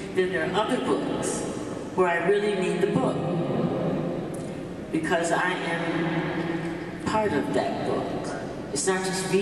Then there are other books where I really need the book because I am part of that book. It's not just